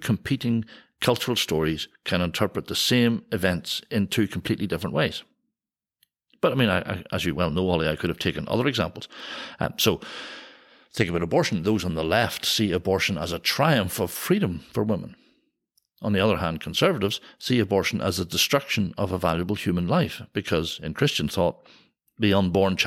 competing cultural stories can interpret the same events in two completely different ways. But I mean, I, I, as you well know, Ollie, I could have taken other examples. Um, so think about abortion. Those on the left see abortion as a triumph of freedom for women. On the other hand, conservatives see abortion as the destruction of a valuable human life because, in Christian thought, the unborn